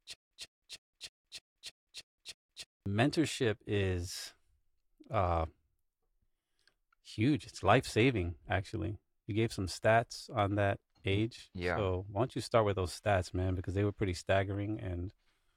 mentorship is uh, huge. It's life saving, actually. You gave some stats on that age. Yeah. So why don't you start with those stats, man? Because they were pretty staggering and.